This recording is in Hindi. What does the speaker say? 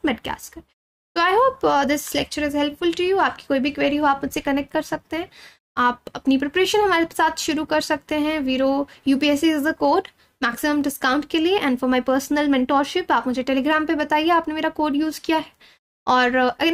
मेडकास्कर तो I hope this lecture is helpful to you आपकी कोई भी क्वेरी हो आप मुझसे कनेक्ट कर सकते हैं आप अपनी प्रिपरेशन हमारे साथ शुरू कर सकते हैं वीरो U P S is the code maximum discount के लिए and for my personal mentorship आप मुझे टेलीग्राम पे बताइए आपने मेरा कोड यूज़ किया है और uh,